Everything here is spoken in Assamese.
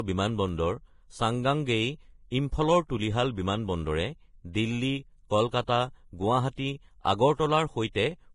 বিমানবন্দৰ, চাংগাংগেই ইম্ফলৰ তুলিহাল বিমানবন্দৰে, দিল্লী, কলকাতা, গুৱাহাটী, আগৰতলাৰ সৈতে